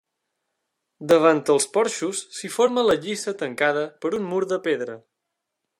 Davant els porxos s'hi forma la lliça tancada per un mur de pedra.